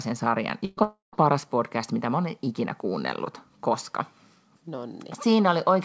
sarjan, joka paras podcast, mitä mä olen ikinä kuunnellut, koska – Nonni. Niin. Siinä oli oikeasti